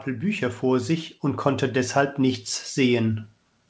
Bücher vor sich und konnte deshalb nichts sehen.